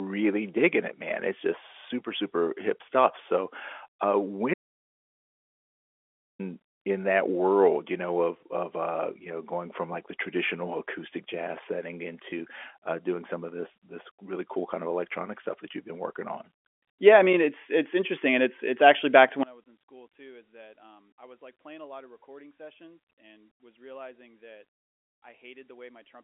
really digging it, man. It's just super super hip stuff. So, uh, when in in that world, you know, of of uh, you know, going from like the traditional acoustic jazz setting into uh, doing some of this this really cool kind of electronic stuff that you've been working on. Yeah, I mean it's it's interesting, and it's it's actually back to when I was in school too. Is that um, I was like playing a lot of recording sessions and was realizing that I hated the way my trumpet